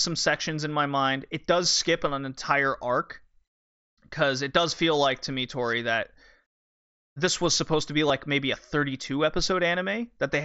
some sections in my mind. It does skip an entire arc because it does feel like to me, Tori, that this was supposed to be like maybe a 32 episode anime that they